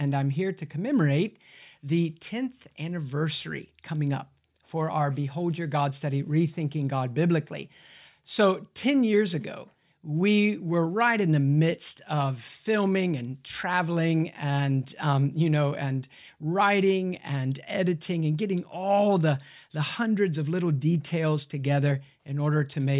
and I'm here to commemorate the 10th anniversary coming up for our Behold Your God study, Rethinking God Biblically. So, 10 years ago, we were right in the midst of filming and traveling and um, you know and writing and editing and getting all the the hundreds of little details together in order to